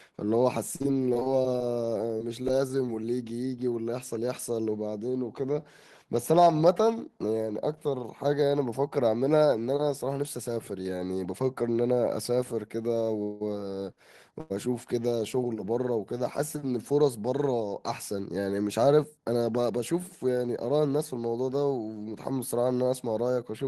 فاللي هو حاسين اللي هو مش لازم واللي يجي يجي واللي يحصل يحصل وبعدين وكده بس انا عامة يعني اكتر حاجة انا بفكر اعملها ان انا صراحة نفسي اسافر يعني بفكر ان انا اسافر كده و... واشوف كده شغل بره وكده حاسس ان الفرص بره احسن يعني مش عارف انا ب... بشوف يعني اراء الناس في الموضوع ده ومتحمس صراحة ان انا اسمع رأيك واشوف